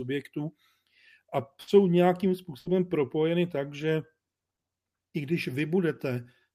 subjektů a jsou nějakým způsobem propojeny tak, že i když vy budete